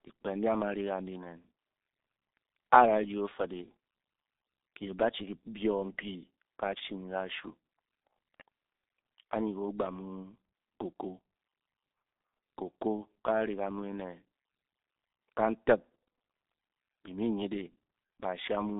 dyikpen ndyi a' ma' re nen a'daryi ófid é ke' ban-chi kyi be-o npéé lké dyici ndyi kasha. anyi ke okpa mu cocoa. cocoa ka' Ari ka' mu' éné kantace. byi mu nydeng bé ashamumu